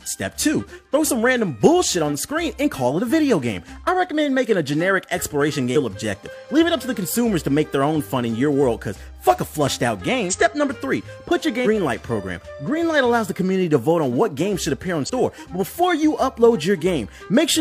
Step two, throw some random bullshit on the screen and call it a video game. I recommend making a generic exploration game real objective. Leave it up to the consumers to make their own fun in your world, because Fuck a flushed out game. Step number three, put your game Greenlight program. Greenlight allows the community to vote on what game should appear on store. But before you upload your game, make sure